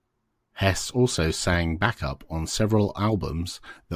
Hess also sang backup on several albums that